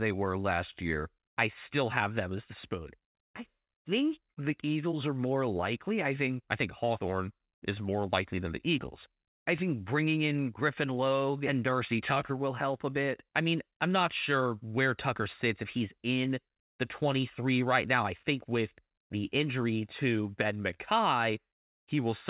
they were last year. I still have them as the spoon. I think the Eagles are more likely. I think I think Hawthorn is more likely than the Eagles. I think bringing in Griffin Logue, and Darcy Tucker will help a bit. I mean, I'm not sure where Tucker sits if he's in the 23 right now. I think with the injury to Ben McKay, he will